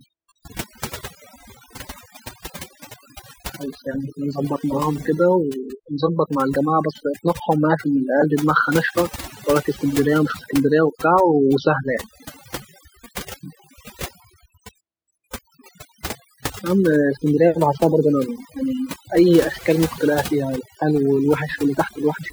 خلاص يعني نظبط معاهم كده ونظبط مع الجماعة بس نطلعهم معايا في العيال دي دماغها ناشفة ولا في اسكندرية ومش في اسكندرية وبتاع وسهلة يعني أهم اسكندرية بحسها برضه نار يعني أي أشكال ممكن تلاقيها فيها الحلو والوحش واللي تحت الوحش